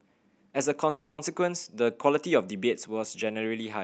as a consequence the quality of debates was generally high